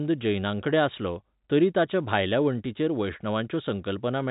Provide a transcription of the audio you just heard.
जैनांकडेन आसलो, तरी ताच्या भायल्या वण्टींचेर वैष्णवांच्यो संकल्पना